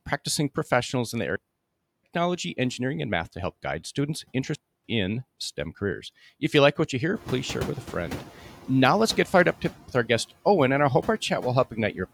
practicing professionals in the area technology, engineering, and math to help guide students interested in STEM careers. If you like what you hear, please share with a friend. Now let's get fired up today with our guest, Owen, and I hope our chat will help ignite your